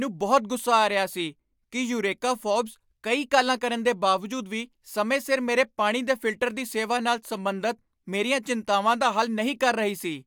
ਬਹੁਤ ਗੁੱਸਾ ਆ ਰਿਹਾ ਸੀ ਕਿ ਯੂਰੇਕਾ ਫੋਰਬਸ ਕਈ ਕਾਲਾਂ ਕਰਨ ਦੇ ਬਾਵਜੂਦ ਵੀ ਸਮੇਂ ਸਿਰ ਮੇਰੇ ਪਾਣੀ ਦੇ ਫਿਲਟਰ ਦੀ ਸੇਵਾ ਨਾਲ ਸਬੰਧਤ ਮੇਰੀਆਂ ਚਿੰਤਾਵਾਂ ਦਾ ਹੱਲ ਨਹੀਂ ਕਰ ਰਹੀ ਸੀ।